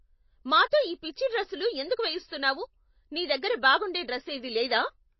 మాతో ఈ పిచ్చి డ్రస్సులు ఎందుకు వేయిస్తున్నావు? నీ దగ్గర బాగుండే డ్రస్సేదీ లేదా?